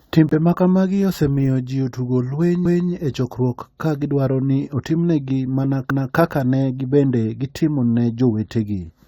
Timbe makamagi osemiyo ji otugo lweny e chokruok ka gidwaro ni otimnegi mana kaka ne gibende gitimo ne jowetegi.